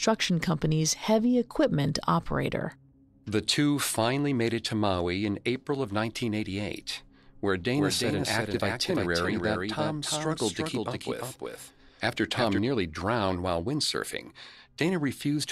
construction company's heavy equipment operator. The two finally made it to Maui in April of 1988 where Dana set an active itinerary that Tom struggled to keep up with. After Tom nearly drowned while windsurfing, Dana refused